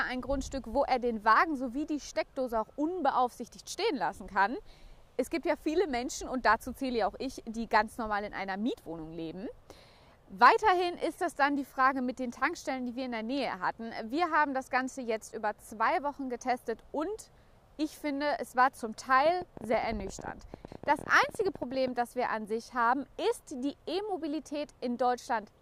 ein Grundstück, wo er den Wagen sowie die Steckdose auch unbeaufsichtigt stehen lassen kann? Es gibt ja viele Menschen, und dazu zähle ja auch ich, die ganz normal in einer Mietwohnung leben. Weiterhin ist das dann die Frage mit den Tankstellen, die wir in der Nähe hatten. Wir haben das Ganze jetzt über zwei Wochen getestet und ich finde, es war zum Teil sehr ernüchternd. Das einzige Problem, das wir an sich haben, ist die E-Mobilität in Deutschland